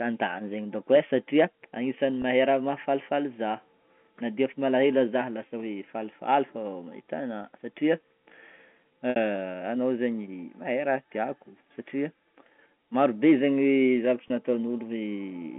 latsak'antagny zegny donc ai satria agnisany mahay raha mahafalifaly zaho, na de efa malaelo aza zah lasa hoe falifaly fogna mahita anah satria anao zegny mahay raha tiako satria maro be zegny hoe zavatra naton'olo hoe